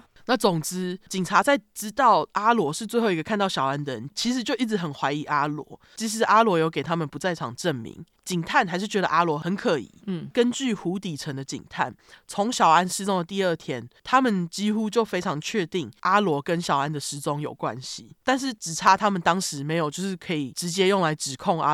那总之，警察在知道阿罗是最后一个看到小安的人，其实就一直很怀疑阿罗。其实阿。阿罗有给他们不在场证明，警探还是觉得阿罗很可疑。嗯，根据湖底城的警探，从小安失踪的第二天，他们几乎就非常确定阿罗跟小安的失踪有关系，但是只差他们当时没有就是可以直接用来指控阿